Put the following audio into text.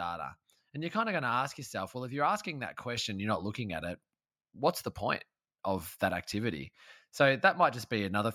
data. And you're kind of going to ask yourself, well, if you're asking that question, you're not looking at it, what's the point of that activity? So that might just be another